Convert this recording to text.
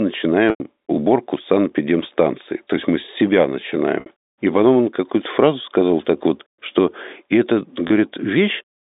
начинаем уборку санэпидемстанции. То есть мы с себя начинаем. И потом он какую-то фразу сказал так вот, что и это, говорит, вещь,